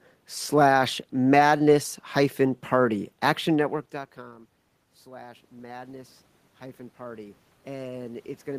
slash madness hyphen party. Actionnetwork.com slash madness hyphen party. And it's going to be a